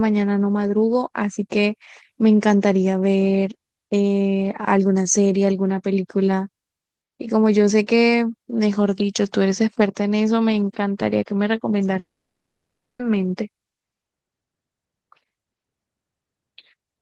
mañana no madrugo, así que me encantaría ver eh, alguna serie, alguna película. Y como yo sé que, mejor dicho, tú eres experta en eso, me encantaría que me recomendaras en mente?